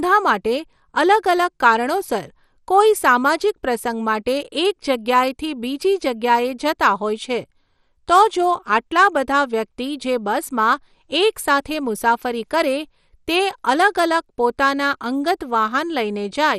માટે અલગ અલગ કારણોસર કોઈ સામાજિક પ્રસંગ માટે એક જગ્યાએથી બીજી જગ્યાએ જતા હોય છે. તો જો આટલા બધા વ્યક્તિ જે બસમાં એક સાથે મુસાફરી કરે તે અલગ અલગ પોતાના અંગત વાહન લઈને જાય